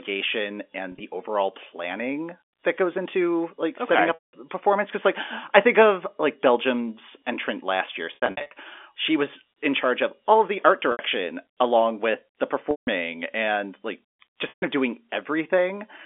delegation and the overall planning that goes into like okay. setting up performance because like i think of like belgium's entrant last year Sennek she was in charge of all of the art direction along with the performing and like just of doing everything